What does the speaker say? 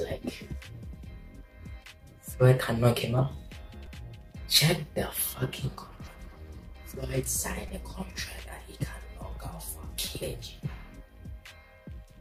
like Fred cannot came out check the fucking contract. Floyd signed a contract that he can knock out fucking Benji.